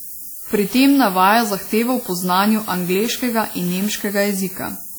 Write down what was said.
Pri tem navaja zahtevo po znanju angleškega in nemškega jezika.